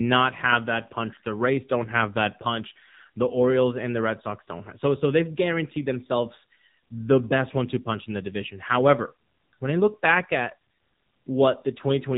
not have that punch. The Rays don't have that punch. The Orioles and the Red Sox don't have. So so they've guaranteed themselves the best one-two punch in the division. However, when I look back at what the 2023